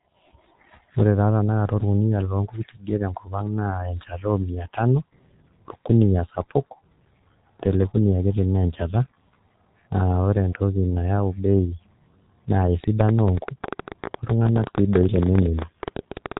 Ore taa tanakata orkuniyia loonkuk tenkop ang' naa enchata o mia tano orkuniyia sapuk, ore ele kuniyia kiti naa enchata naa ore entoki nayau bei naa esidano oonkuk oltung'anak sii doi teneng'enu.